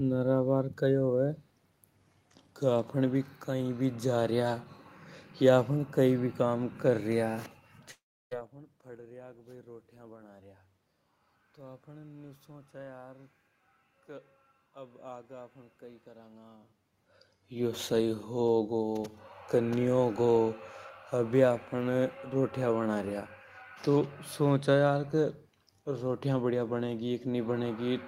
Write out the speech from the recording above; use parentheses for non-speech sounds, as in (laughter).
नरा बार कई होवे के आपन कई जा रिया या आपन कम कर रिया। (noise) आपन फंड रिया या रोटियां बना रिया। तो आपन न्यू सोचा के आगे कई करेंगे। के सई होगा या नि